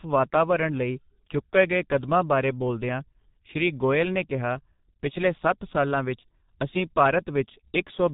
ਵਾਤਾਵਰਣ ਲਈ ਚੁੱਕੇ ਗਏ ਕਦਮਾਂ ਬਾਰੇ ਬੋਲਦਿਆਂ ਸ਼੍ਰੀ ਗੋਇਲ ਨੇ ਕਿਹਾ ਪਿਛਲੇ ਸੱਤ ਸਾਲਾਂ ਵਿੱਚ ਅਸੀਂ ਭਾਰਤ ਵਿੱਚ ਇੱਕ ਸੌ